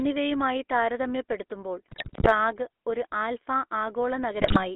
എന്നിവയുമായി താരതമ്യപ്പെടുത്തുമ്പോൾ പ്രാഗ് ഒരു ആൽഫ ആഗോള നഗരമായി